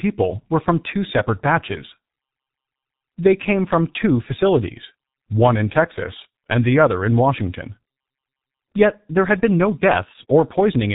people were from two separate batches. They came from two facilities, one in Texas and the other in Washington. Yet there had been no deaths or poisoning